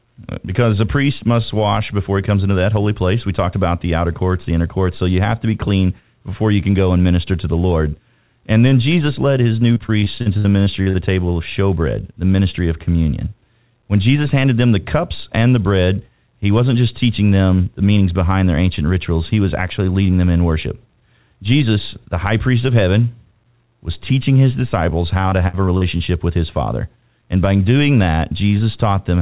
because the priest must wash before he comes into that holy place. We talked about the outer courts, the inner courts. So you have to be clean before you can go and minister to the Lord. And then Jesus led his new priests into the ministry of the table of showbread, the ministry of communion. When Jesus handed them the cups and the bread, he wasn't just teaching them the meanings behind their ancient rituals, he was actually leading them in worship. Jesus, the high priest of heaven, was teaching his disciples how to have a relationship with his Father. And by doing that, Jesus taught them